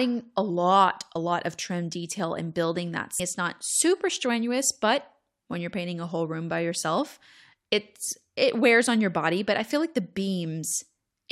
adding a lot, a lot of trim detail and building that is not super strenuous, but when you're painting a whole room by yourself, it's it wears on your body, but I feel like the beams